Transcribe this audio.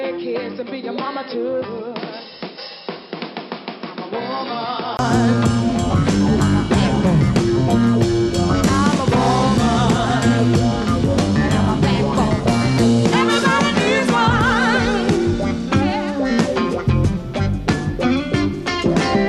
a and be your mama too woman.